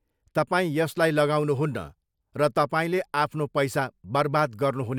तपाईँ यसलाई लगाउनुहुन्न, र तपाईँले आफ्नो पैसा बर्बाद गर्नुहुनेछ।